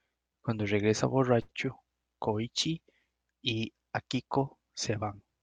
Cuando regresa, borracho, Kōichi y Akiko se van.